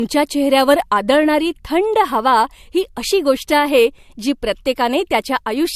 तुमच्या चेहऱ्यावर आदळणारी थंड हवा ही अशी गोष्ट आहे जी प्रत्येकाने त्याच्या